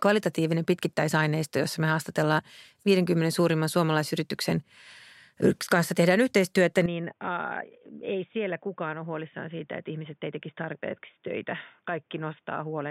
kvalitatiivinen pitkittäisaineisto, jossa me haastatellaan 50 suurimman suomalaisyrityksen kanssa tehdään yhteistyötä, niin ää, äh, ei siellä kukaan ole huolissaan siitä, että ihmiset ei tekisi tarpeeksi töitä. Kaikki nostaa huolen